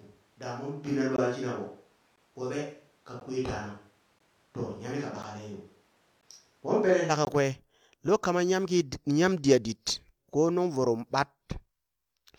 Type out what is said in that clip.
dangha mon bina luaŋ shina ɓo woɓe ka kwe tana to nyami ka ɓakaleyo, moŋ bene lakakwe nu kaman kidi yam diya dit ko nung vurum ɓat